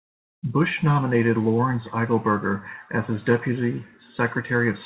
Bush nominated Lawrence Eagleburger as his Deputy Secretary of